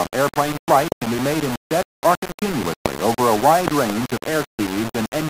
from airplane flight can be made in steps or continuously over a wide range of airspeeds and engine